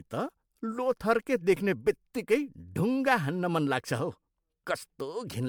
त लोथर्के देख्ने बित्तिकै ढुङ्गा हान्न मनलाग्छ हौ। कस्तो